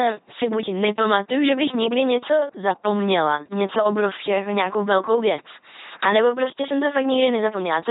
jsem si buď nepamatuju, že bych někdy něco zapomněla, něco obrovského, jako nějakou velkou věc, anebo prostě jsem to fakt nikdy nezapomněla, což